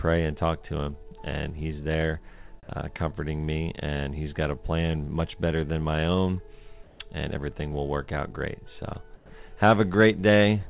pray and talk to Him, and He's there uh, comforting me, and He's got a plan much better than my own, and everything will work out great. So have a great day.